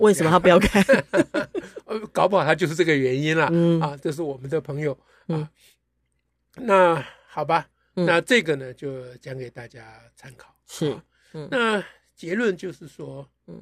为什么他不要看？呃，搞不好他就是这个原因了。嗯啊，这是我们的朋友啊。那好吧，那这个呢就讲给大家参考。是，嗯，那结论就是说，嗯，